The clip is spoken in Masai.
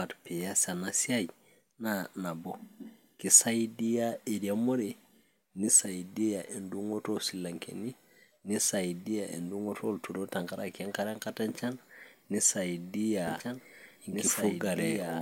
piiyas ena siai naa nabo kisaidiyia eremore nisaidiyia endung'oto oosilankeni, nisaidiyia endung'oto olturot tenkaraki enkare enkata enchan, nisaidiyia enkifugare